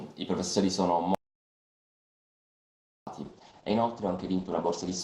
i professori sono molto preparati e inoltre ho anche vinto una borsa di